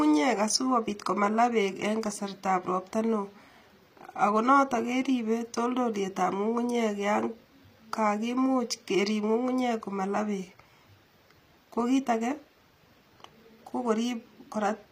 ngungunyek asikopit komala peek eng kasartab ropta neo ak noto keripe toltolietab ngungunyek ako much kerip ngungunyek komala peek kokit ake kokorip kora